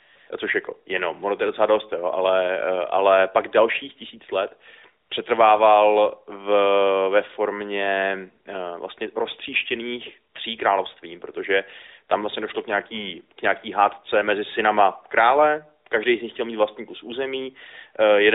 což jako jenom, ono to je docela dost, jo, ale, eh, ale pak dalších tisíc let přetrvával v, ve formě eh, vlastně roztříštěných tří království, protože tam vlastně došlo k nějaký, k nějaký hádce mezi synama krále, každý z nich chtěl mít vlastní kus území, eh, jeden